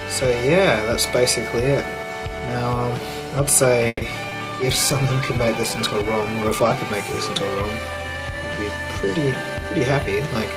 So yeah, that's basically it. Now, um, I'd say if someone could make this into a ROM, or if I could make this into a ROM, I'd be pretty, pretty happy. Like,